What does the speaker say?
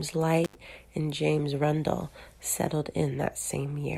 Light and James Rundle settled in that same year.